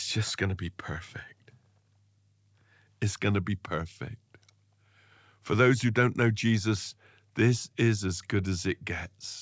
just going to be perfect is going to be perfect. For those who don't know Jesus, this is as good as it gets.